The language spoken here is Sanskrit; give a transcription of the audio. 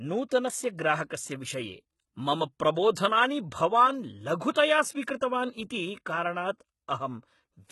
नूतनस्य ग्राहकस्य विषये मम प्रबोधनानि भवान् लघुतया स्वीकृतवान् इति कारणाद् अहं